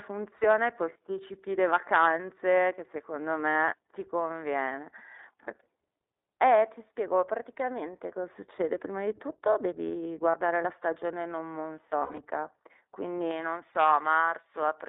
funziona e posticipi le vacanze che secondo me ti conviene. Prat- Eh, ti spiego praticamente cosa succede. Prima di tutto devi guardare la stagione non monsonica, quindi non so, marzo,